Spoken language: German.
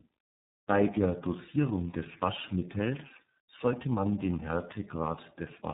Bei der Dosierung des Waschmittels sollte man den Härtegrad des